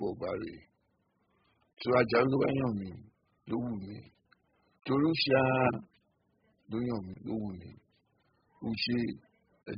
ese wo ka ri to ri aja we di o ka yon mi di o wu mi tori use aghaan di o yon mi di o wumi utse